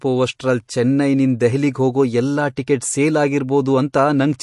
ತಲ್ಪೋವಷ್ಟ್ ರಲ್ ಚೆನ್ನೈನಿಂದ್ ದೆಹಲಿಗೆ ಹೋಗೋ ಎಲ್ಲಾ ಟಿಕೆಟ್ ಸೇಲ್ ಆಗಿರ್ಬೋದು ಅಂತ ನಂಗ್